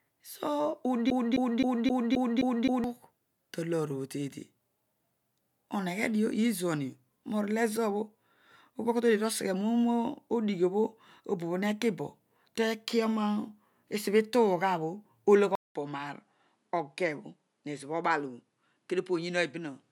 So odighiobho taloorobho feefi oheghedeo, iizuandio norol ezobho ughool kua tolee osegha nooroofighi obho obhbho hekibo tekioroa esiobho ituughabo ologhoro ho roaar obho oge obho he siobho abaal obho kedio poyii ooy behaah